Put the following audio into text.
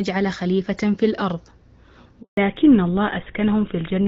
يجعل خليفة في الأرض ولكن الله أسكنهم في الجنة